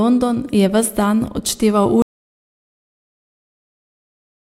London je ves dan odšteval